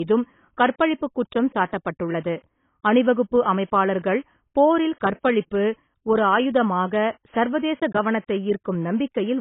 மீதும் கற்பழிப்பு குற்றம் சாட்டப்பட்டுள்ளது, அணிவகுப்பு அமைப்பாளர்கள் போரில் கற்பழிப்பு ஒரு ஆயுதமாக சர்வதேச கவனத்தை ஈர்க்கும் நம்பிக்கையில்